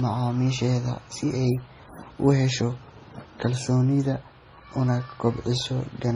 macaamiisheeda si ay u hesho kalsoonidooda una kobciso